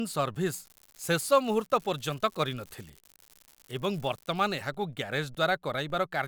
service ଶେଷ ମୁହୂର୍ତ୍ତ ପର୍ଯ୍ୟନ୍ତ କରିନଥିଲି, ଏବଂ ବର୍ତ୍ତମାନ ଏହାକୁ ଗ୍ୟାରେଜ୍‌ ଦ୍ୱାରା କରାଇବାର